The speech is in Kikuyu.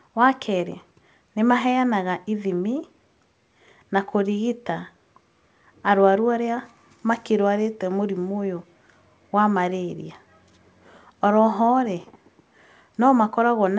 wakerĩ, nĩmaheyanaga ithimi na kũrigita arwaru arĩa makĩrwarĩte mũrimũ ũyũ wa Marĩria. Oroho-rĩ, nomakoragwo